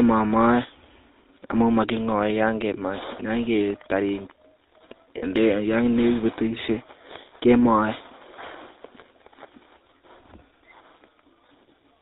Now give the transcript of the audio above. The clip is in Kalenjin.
amor, amun mokingoe yon tomo imaa. Yan keitar betusiet kemooe.